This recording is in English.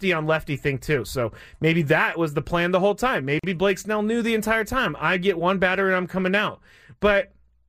on lefty thing too. So maybe that was the plan the whole time. Maybe Blake Snell knew the entire time. I get one batter and I'm coming out. But